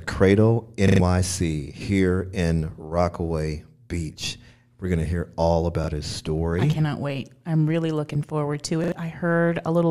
Cradle NYC here in Rockaway Beach. We're going to hear all about his story. I cannot wait. I'm really looking forward to it. I heard a little